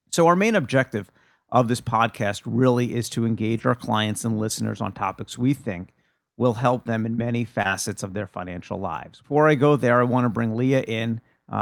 So, our main objective of this podcast really is to engage our clients and listeners on topics we think will help them in many facets of their financial lives. Before I go there, I want to bring Leah in,